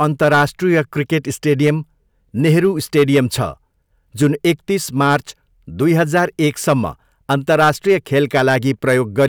अन्तर्राष्ट्रिय cricket stadium 'Nehru stadium' छ, जुन एकतिस मार्च दुई हजार एकसम्म अन्तर्राष्ट्रिय खेलका लागि प्रयोग